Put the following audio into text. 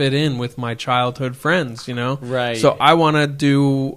fit in with my childhood friends you know right so i want to do